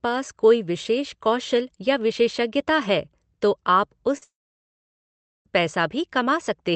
पास कोई विशेष कौशल या विशेषज्ञता है, तो आप उससे पैसा भी कमा सकते